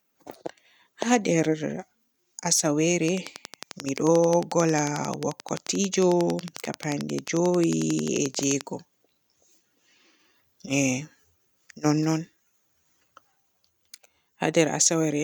haa nder asawere mi ɗo golla wakkatijo kapande joowi e e jeego. Mi nonon haa nder asawere